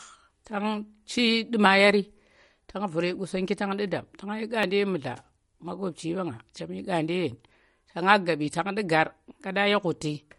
tang ndu̱ma yari tang vu̱r ye Qusonggi tang nɗu ndam tang yi ngaɗi ye munla makopchi mbanga chem shi Qaadi ye yen ta nga gaɓi tang ndu nggar ta nga yi ghu̱ti